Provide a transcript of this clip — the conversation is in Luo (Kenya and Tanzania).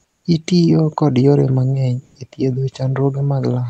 Itiyo kod yore mang`eny e thietho chandruoge mag lak.